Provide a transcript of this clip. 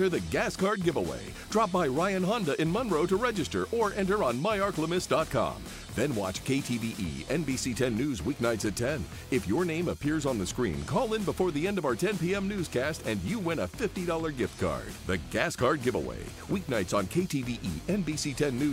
the gas card giveaway. Drop by Ryan Honda in Monroe to register or enter on myarklamiss.com. Then watch KTVE NBC 10 News weeknights at 10. If your name appears on the screen, call in before the end of our 10 p.m. newscast and you win a $50 gift card. The Gas Card Giveaway, weeknights on KTVE NBC 10 News